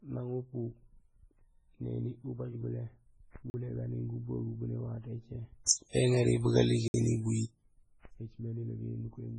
nang upu, néni ubaaj gulé, gulé gagu nang gubagul bo néwato écé, béŋaril bu galigénil buyiit; écimé nilobul énukuréén